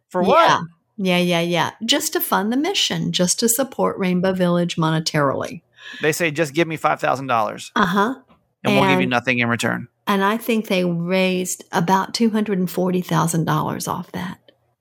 For what? Yeah. Yeah, yeah, yeah. Just to fund the mission, just to support Rainbow Village monetarily. They say, just give me $5,000. Uh huh. And, and, we'll give you nothing in return. And I think they raised about $240,000 off that.